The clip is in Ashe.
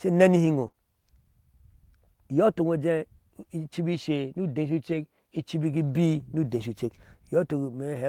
she neniyiwo yotuk wojee kibishe nodeh sucek icibi gibi nodeh sudek yotuk me